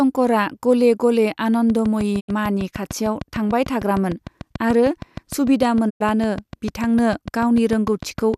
शंकरआ गले गले आनन्दमयी मानि खाथियाव थांबाय थाग्रामोन आरो सुबिदा मोनब्लानो बिथांनो गावनि रोंगौथिखौ